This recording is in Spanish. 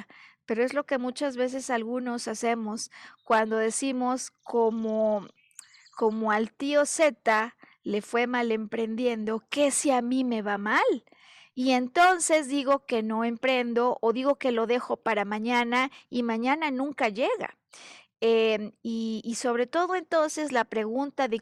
pero es lo que muchas veces algunos hacemos cuando decimos como, como al tío Z le fue mal emprendiendo, ¿qué si a mí me va mal? y entonces digo que no emprendo o digo que lo dejo para mañana y mañana nunca llega. Em, y, y sobre todo entonces la pregunta de